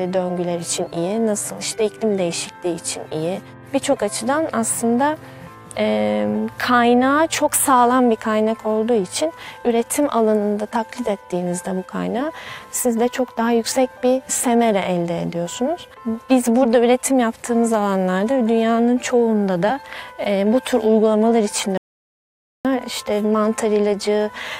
e, döngüler için iyi. Nasıl işte iklim değişikliği için iyi. Birçok açıdan aslında e, kaynağı çok sağlam bir kaynak olduğu için üretim alanında taklit ettiğinizde bu kaynağı siz de çok daha yüksek bir semere elde ediyorsunuz. Biz burada üretim yaptığımız alanlarda dünyanın çoğunda da bu tür uygulamalar içinde işte mantar ilacı,